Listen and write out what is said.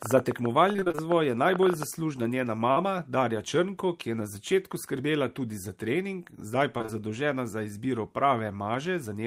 Za tekmovalni razvoj je najbolj zaslužna njena mama Darja Črnko, ki je na začetku skrbela tudi za trening, zdaj pa je zadolžena za izbiro prave maže za